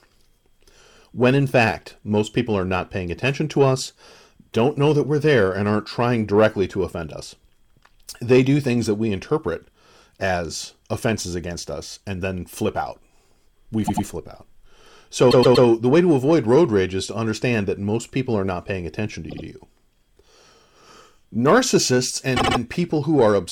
When in fact, most people are not paying attention to us, don't know that we're there, and aren't trying directly to offend us. They do things that we interpret as offenses against us and then flip out. We flip out. So the way to avoid road rage is to understand that most people are not paying attention to you. Narcissists and people who are